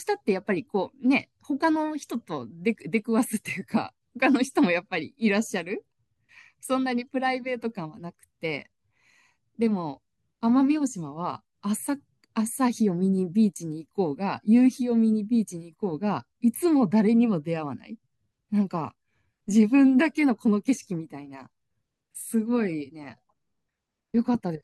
したってやっぱりこうね、他の人と出く、出くわすっていうか、他の人もやっぱりいらっしゃる。そんなにプライベート感はなくて、でも、奄美大島は朝、朝日を見にビーチに行こうが、夕日を見にビーチに行こうが、いつも誰にも出会わない。なんか、自分だけのこの景色みたいな、すごいね、良かったです。